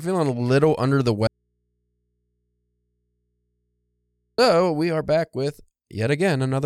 feeling a little under the weather So we are back with yet again another